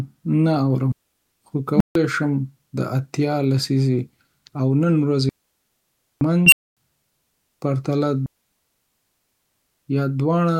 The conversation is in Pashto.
نه اورم، خو کولای شم د اتیا لسیزې او د نن ورځې منځ پرتله یا د دواړو